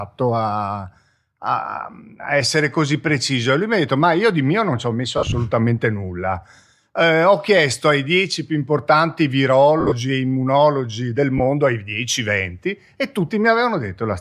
fatto a, a, a essere così preciso? E lui mi ha detto: Ma io di mio non ci ho messo assolutamente nulla. Eh, ho chiesto ai dieci più importanti virologi e immunologi del mondo, ai 10-20, e tutti mi avevano detto la